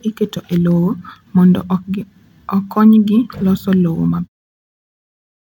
iketo e lowo mondo okonygi loso lowo obed maber.